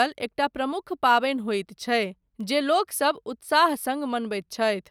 एकटा प्रमुख पाबनि होइत छै, जे लोकसब उत्साह सङ्ग मनबैत छथि।